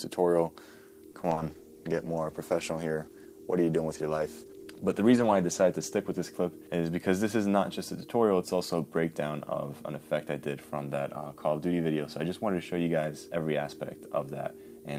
a tutorial. Come on, get more professional here. What are you doing with your life? But the reason why I decided to stick with this clip is because this is not just a tutorial, it's also a breakdown of an effect I did from that uh, Call of Duty video. So I just wanted to show you guys every aspect of that and